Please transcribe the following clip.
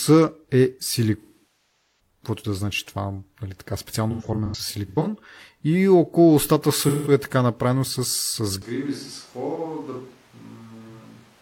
е силиконов, каквото да значи това, нали, така специално оформен с силикон и около устата е така направено с, с гримли, с какво да,